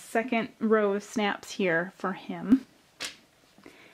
second row of snaps here for him.